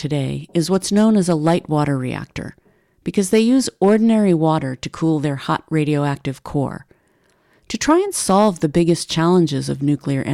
today is what's known as a light water reactor, because they use ordinary water to cool their hot radioactive core. To try and solve the biggest challenges of nuclear